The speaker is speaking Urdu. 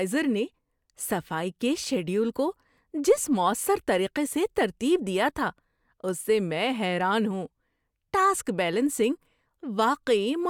نے صفائی کے شیڈول کو جس مؤثر طریقے سے ترتیب دیا تھا، اس سے میں حیران ہوں! ٹاسک بیلنسنگ واقعی